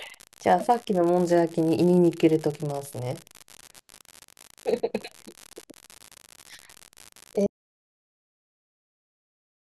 じゃあさっきのもんじゃ焼きに胃に入れときますね。え